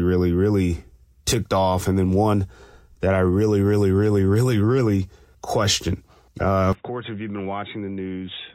really, really ticked off, and then one that I really, really, really, really, really question. Uh, of course, if you've been watching the news,